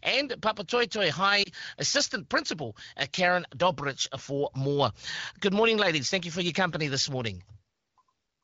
and Papatoetoe High Assistant Principal uh, Karen Dobric for more. Good morning, ladies. Thank you for your company this morning.